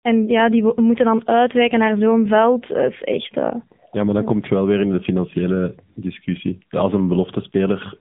En ja, die moeten dan uitwijken naar zo'n veld. Dat is echt... Eh, ja, maar dan komt je wel weer in de financiële discussie. Als een beloftespeler